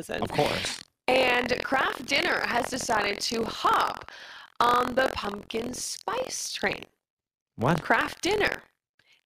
doesn't? Of course. And Kraft Dinner has decided to hop on the pumpkin spice train. What? Kraft Dinner